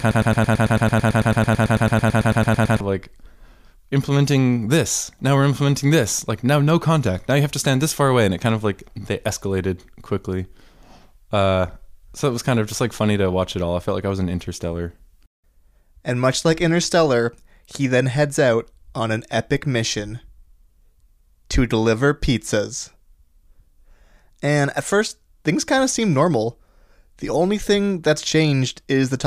kind of like implementing this. Now we're implementing this. Like now, no contact. Now you have to stand this far away, and it kind of like they escalated quickly. Uh, so it was kind of just like funny to watch it all. I felt like I was in Interstellar. And much like Interstellar, he then heads out on an epic mission to deliver pizzas. And at first, things kind of seem normal. The only thing that's changed is the